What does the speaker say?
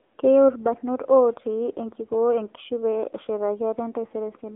Keyieu ilbarnot ooti enkikoo enkishui pee eshetaki ate entaisere sidai